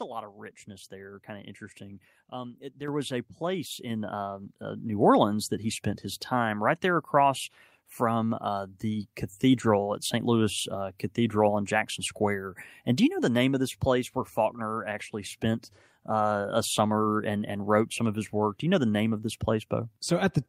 a lot of richness there, kind of interesting. Um, it, there was a place in um, uh, New Orleans that he spent his time right there across from uh, the cathedral at St. Louis uh, Cathedral in Jackson Square. And do you know the name of this place where Faulkner actually spent uh, a summer and and wrote some of his work. Do you know the name of this place, Bo? So at the